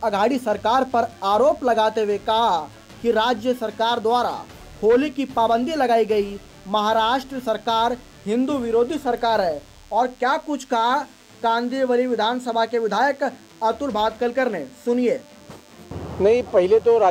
अघाड़ी सरकार पर आरोप लगाते हुए कहा कि राज्य सरकार द्वारा होली की पाबंदी लगाई गई महाराष्ट्र सरकार हिंदू विरोधी सरकार है और क्या कुछ कहा कांदेवली विधानसभा के विधायक अतुल भातकलकर ने सुनिए नहीं पहले तो